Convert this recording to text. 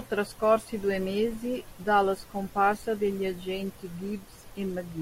trascorsi due mesi dalla scomparsa degli agenti Gibbs e McGee.